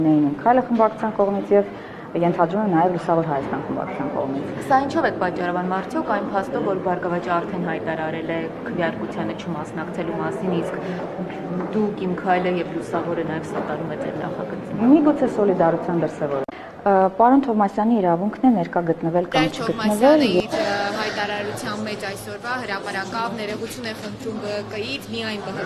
կլինեին Քայլը խմբակցության կողմից եւ և ենթադրում եմ նաև լուսավոր Հայաստան խմբակցության կողմից։ Սա ինչով է պատճառաբան մարդիկ այն փաստով, որ Բարգավաճը արդեն հայտարարել է քվեարկությանը չմասնակցելու մասին, իսկ դուք իմ քայլը եւ լուսավորը նաև սատարում է ձեր նախագծին։ Միգուցե սոլիդարության դրսևոր Պարոն Թոմասյանի իրավունքն է ներկա գտնվել կամ չգտնվել։ Հայտարարության մեջ այսօրվա հրապարակավ ներողություն է խնդրում ԲԿ-ից, միայն